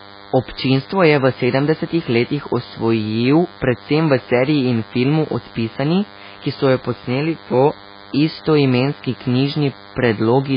Občinstvo je v sedemdesetih letih osvojil predvsem v seriji in filmu Odpisani, ki so jo posneli po istoimenski knjižni predlogi